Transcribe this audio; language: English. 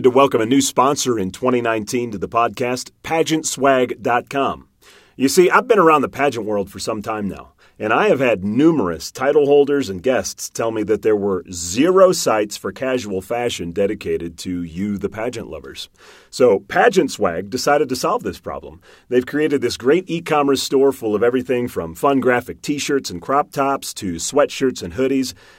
to welcome a new sponsor in 2019 to the podcast, pageantswag.com. You see, I've been around the pageant world for some time now. And I have had numerous title holders and guests tell me that there were zero sites for casual fashion dedicated to you, the pageant lovers. So, Pageant Swag decided to solve this problem. They've created this great e commerce store full of everything from fun graphic t shirts and crop tops to sweatshirts and hoodies.